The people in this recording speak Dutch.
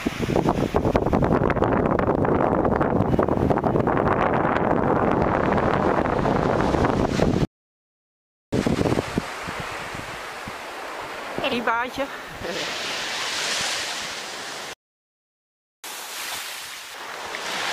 Ribaatje.